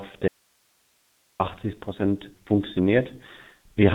der 80 Prozent funktioniert. Wir